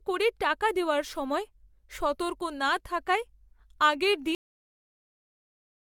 করে টাকা দেওয়ার সময় সতর্ক না থাকায় আগের দিন